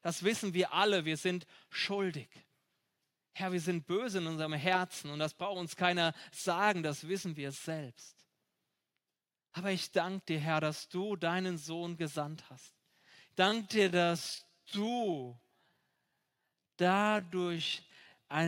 Das wissen wir alle, wir sind schuldig. Herr, wir sind böse in unserem Herzen und das braucht uns keiner sagen, das wissen wir selbst. Aber ich danke dir, Herr, dass du deinen Sohn gesandt hast. Ich danke dir, dass du dadurch eine